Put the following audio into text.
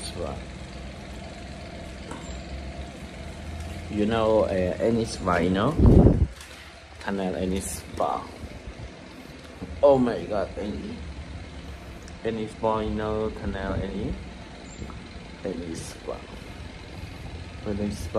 spy. You know, uh, any spinal, canal, any spa. Oh my god, any any spinal, canal, any any spa but inspire